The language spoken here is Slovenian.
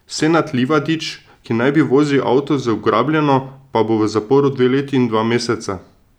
Senad Livadić, ki naj bi vozil avto z ugrabljeno, pa bo v zaporu dve leti in dva meseca.